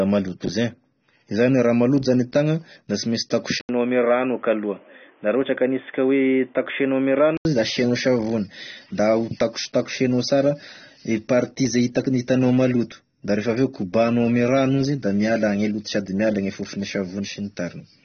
maloto izy ein, zany oe raha maloto zany e tagna da sy mainsy takosenao ame rano eky aloa, da raha ohatry ka aniasika oe takosenao ame rano izy da asianao savony, da otak- takosehanao tsara e party zay hitak- gn'itanao maloto da refaveo kobànao ame rano izy da miala agny e loto sady miala gne fofon'ny savony sy ny tariny.